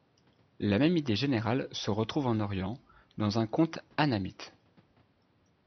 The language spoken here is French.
La même idée générale se retrouve en Orient, dans un conte annamite (A.